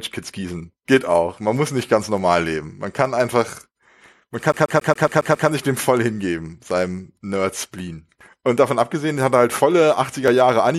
Kids gießen. Geht auch. Man muss nicht ganz normal leben. Man kann einfach, man kann sich dem voll hingeben, seinem Nerd-Spleen. Und davon abgesehen, hat er halt volle 80er Jahre